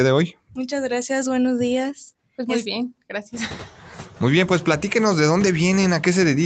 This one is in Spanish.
de hoy? Muchas gracias, buenos días. Pues muy bien, gracias. Muy bien, pues platíquenos de dónde vienen, a qué se dedican,